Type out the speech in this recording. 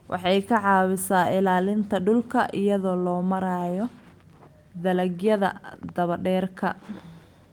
Waxay ka caawisaa ilaalinta dhulka iyada oo loo marayo dalagyada daba-dheeraada.